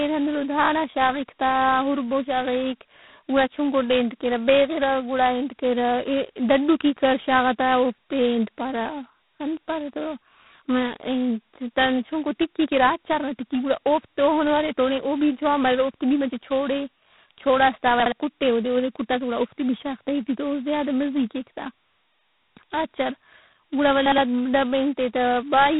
پین ہندنو داھنڑا شاغک تہ۔ اُربو شاغک۔ گڑا چھنکو ڈیڈ کیرہ بیغِرہ گُڑا انت کیرہ ڈڈُکی کر- شاغہ تہ اوفتے انت پارہ؟ انت پارہ تہ؟ م-د- دا- ہنو- چھنکو ٹِکّی کیرہ۔ آچار نا ٹکی۔ گڑا اوفتو اونو ارے تو ارے او بھی جوان مریرہ۔ اوفتے بھی مچہ چوڑہِ۔ چوڑاس تہ ولدا کٹے اودے۔ اودے کہ کُٹاس گڑا اوفتے بھی شاغ تہ ای ٹی تہ او زیادہ مزہی کیک تہ۔ آچار گُڑا ولدا ڈبہ ئے انت ئےتہ بائی